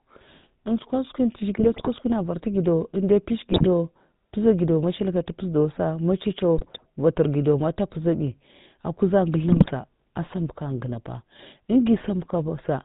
anchèu sun'mana ntchèukad sa vara ntègi'dau mèshèlèka'mpèz'ma nchè nchèw va'ntur gidau man ntè pizhè bi sa a nkuza n ngèl nau sa an sambak n ginè pa n gi smbak a var sa